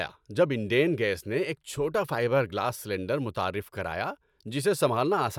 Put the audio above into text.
جب انڈین گیس نے ایک چھوٹا فائبر گلاس سلنڈر متعارف کرایا جسے سنبھالنا